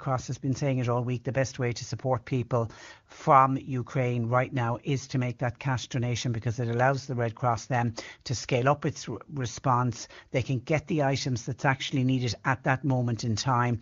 Cross has been saying it all week. The best way to support people from Ukraine right now is to make that cash donation because it allows the Red Cross then to scale up its r- response. They can get the items that's actually needed at that moment in time.